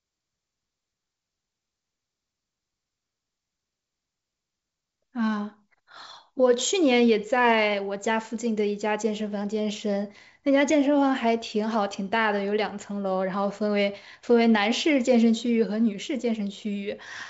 啊。我去年也在我家附近的一家健身房健身，那家健身房还挺好，挺大的，有两层楼，然后分为分为男士健身区域和女士健身区域。